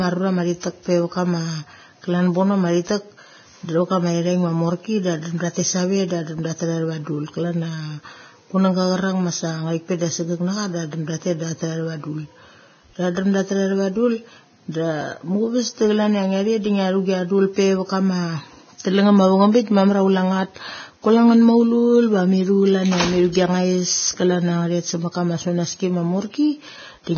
rura ma thi tek do chok ka ma ithek ma morki de tha tetha atheva dul. Klan chia, kunangga chera ma sa ngthekpet da sedek nacha de cha tet de tha tetha atha vei dul. Da drem tetha va dul, da muchaves de chlan ngia thet da ngia thu gia dul pe vek kama telengem a vacham bik mamar a chule nget, kule nget maululu va mithu chlan cha mithu dacha thaes klan cha ngthet se mek kama sunaski ma mroki, de